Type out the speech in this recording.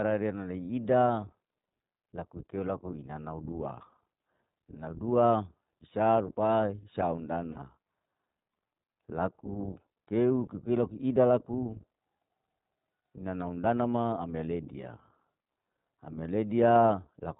riya lenei ida, laku ikeu laku iananau idua, asnau dua sa ruapi sa undana, laku keu ida laku ina naundana ma ami aledia, ami aledia laku